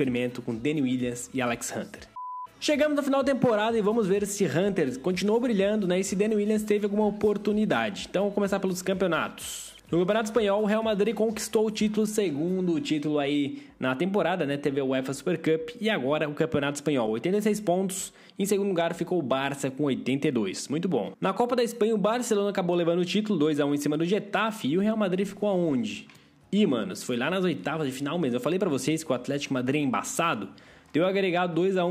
experimento com Danny Williams e Alex Hunter. Chegamos no final da temporada e vamos ver se Hunter continuou brilhando né, e se Danny Williams teve alguma oportunidade. Então vamos começar pelos campeonatos. No Campeonato Espanhol, o Real Madrid conquistou o título, segundo título aí na temporada, né? Teve a UEFA Super Cup e agora o Campeonato Espanhol, 86 pontos. Em segundo lugar ficou o Barça com 82, muito bom. Na Copa da Espanha, o Barcelona acabou levando o título, 2 a 1 em cima do Getafe e o Real Madrid ficou aonde? E, manos, foi lá nas oitavas de final mesmo. Eu falei para vocês que o Atlético Madrid é embaçado. Deu agregado 2 a